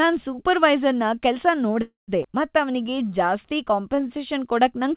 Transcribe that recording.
ನಾನ್ ಸೂಪರ್ವೈಸರ್‌ನ ಕೆಲ್ಸನ್ ನೋಡ್ದೆ ಮತ್ ಅವ್ನಿಗೆ ಜಾಸ್ತಿ ಕಾಂಪೆನ್ಸೇಷನ್‌ ಕೊಡಕ್ ನಂಗ್